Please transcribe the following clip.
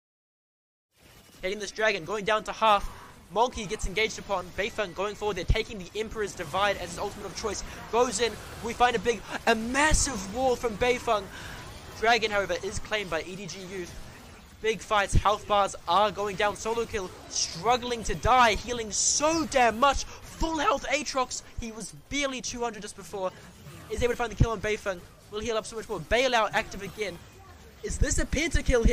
hitting this dragon, going down to half. Monkey gets engaged upon. Beifeng going forward They're taking the Emperor's Divide as his ultimate of choice. Goes in. We find a big, a massive wall from Beifeng. Dragon, however, is claimed by EDG Youth. Big fights, health bars are going down. Solo kill, struggling to die, healing so damn much. Full health Aatrox, he was barely 200 just before. Is able to find the kill on Beifeng. Will heal up so much more. Bailout active again. Is this a pentakill